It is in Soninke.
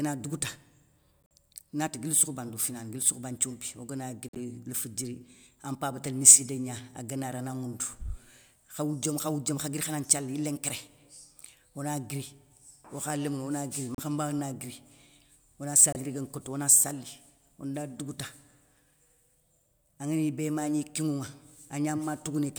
dougouta, nati guili sokhoba ndou fina guili sokhoba nthiombi, ogana guiri léfdjiri, an mpaba télé missidé gna aganari ana nŋwoundou, khawou diom kha woudiom, kha guiri khana nthiali yilé nkéré, ona guiri, okha lémounou ona guiri, makhanmbanou na guiri, ona saldjirigué nkotou ona sali, onda dougouta, angani ibé ma gni, kinŋwou ŋa, agna ma tougouné